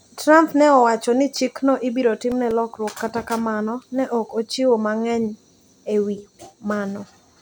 Trump ne owacho ni chikno ibiro timne lokruok kata kamano ne ok ochiwo mang`eny e wi mano.